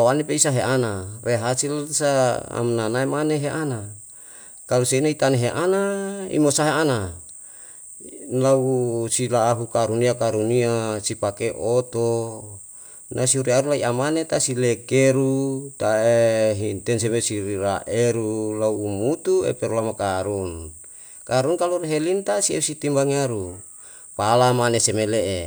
Urawane pe isa he ana re hasil sa am nanae mane he ana kalu sei me i tan he ana i mosa he ana lau si la ahu karunia karunia si pake oto nae si u re aleru lai amane tae si lekeru ta'e hinten seme si ri raeru lau umutu eperlama karun. karun kalu re helintas si e si timbang yaru pala mane semen le'e